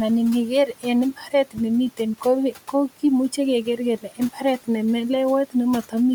anan iniger biik che ndaa beek keger kele mbaret ne meleweet ne mamii